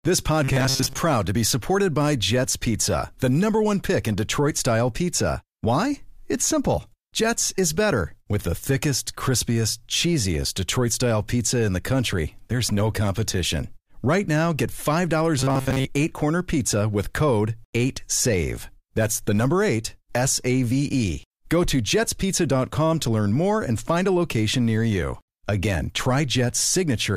This podcast is proud to be supported by Jets Pizza, the number one pick in Detroit style pizza. Why? It's simple. Jets is better. With the thickest, crispiest, cheesiest Detroit style pizza in the country, there's no competition. Right now, get $5 off any eight corner pizza with code 8SAVE. That's the number eight, S A V E. Go to jetspizza.com to learn more and find a location near you. Again, try Jet's signature